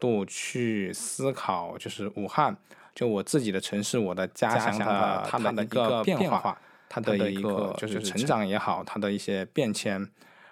度去思考，就是武汉，就我自己的城市，我的家乡的它的一个变化，它的一个就是成长也好，它的一些变迁，